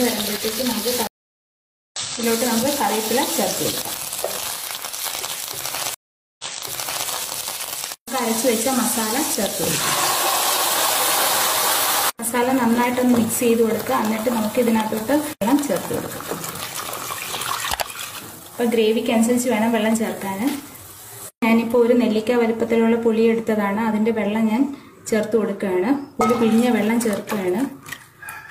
വരുമ്പോഴത്തേക്ക് നമുക്ക് ഇതിലോട്ട് നമുക്ക് കറിവേപ്പില ചേർത്ത് കൊടുക്കാം അരച്ച് വെച്ച മസാല ചേർത്ത് കൊടുക്കാം മസാല നന്നായിട്ടൊന്ന് മിക്സ് ചെയ്ത് കൊടുക്കുക എന്നിട്ട് നമുക്ക് ഇതിനകത്തോട്ട് വെള്ളം ചേർത്ത് കൊടുക്കാം അപ്പോൾ ഗ്രേവിക്ക് അനുസരിച്ച് വേണം വെള്ളം ചേർക്കാൻ ഒരു നെല്ലിക്ക വലുപ്പത്തിലുള്ള പുളി എടുത്തതാണ് അതിൻ്റെ വെള്ളം ഞാൻ ചേർത്ത് കൊടുക്കുകയാണ് പുളി പിഴിഞ്ഞ വെള്ളം ചേർക്കുകയാണ്